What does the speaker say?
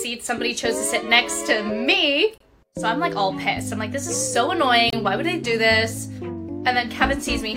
seats, somebody chose to sit next to me. So I'm like all pissed. I'm like, this is so annoying. Why would I do this? And then Kevin sees me.